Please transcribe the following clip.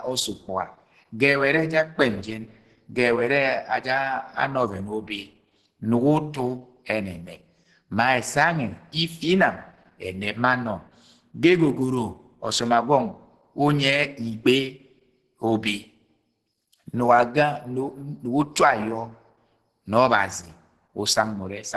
ọsẹ ukpuga. Gau ẹwawa ara aja ana ose ukpuga. Gai ẹwawa ara aja akpẹm jẹn. Gbai ẹwawa ẹrẹ aje ana ọvẹn ubi. Nugo utu ẹnẹnẹb ma esẹ gangẹ efinang ẹnẹb ma nọ gai egogoro ọsọm ma gwọng unyi igbe ubi nugo utu ayo nẹ obazi usang mọ urẹ se